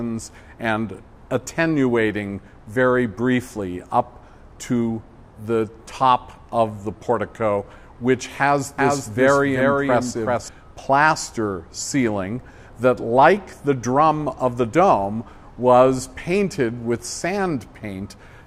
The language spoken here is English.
and attenuating very briefly up to the top of the portico, which has this very impressive plaster ceiling that, like the drum of the dome, was painted with sand paint